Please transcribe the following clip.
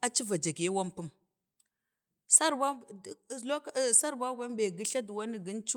aci vadage əiwain pum, sarban, iit lokk sarban bee gujta duwonin seneu,